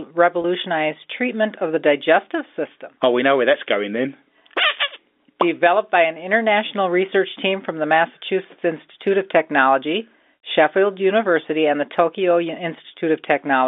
revolutionize treatment of the digestive system. Oh, we know where that's going then. Developed by an international research team from the Massachusetts Institute of Technology, Sheffield University, and the Tokyo Institute of Technology.